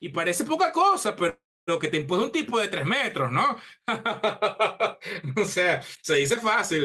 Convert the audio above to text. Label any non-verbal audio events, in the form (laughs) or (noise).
y parece poca cosa, pero que te empuja un tipo de tres metros, ¿no? (laughs) o sea, se dice fácil.